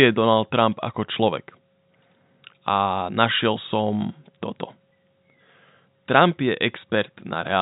je Donald Trump ako človek. A našiel som toto. Trump je expert na